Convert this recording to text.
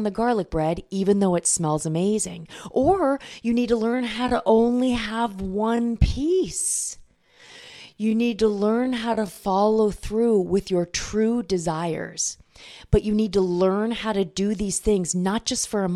the garlic bread, even though it smells amazing. Or you need to learn how to only have one piece you need to learn how to follow through with your true desires. But you need to learn how to do these things, not just for a